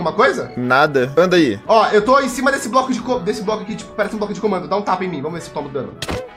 coisa? Nada. Anda aí. Ó, eu tô em cima desse bloco de... Desse bloco aqui, tipo, parece um bloco de comando. Dá um tapa em mim, vamos ver se eu tomo dano.